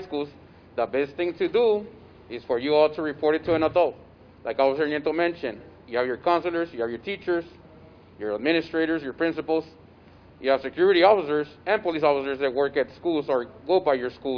schools, the best thing to do is for you all to report it to an adult. Like Officer Nieto mentioned, you have your counselors, you have your teachers, your administrators, your principals, you have security officers and police officers that work at schools or go by your schools